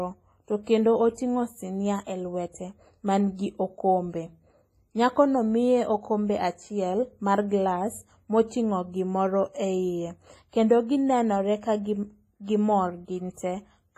to kendo oting'o sinia e lwete man gi okombe. Nyako no miye okombe achiel mar glas, moting'o gimoro e iye. Kendo ginenore ka gim gimor gin te